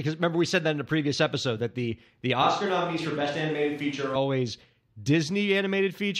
because remember we said that in a previous episode that the the Oscar nominees for best animated feature are always Disney animated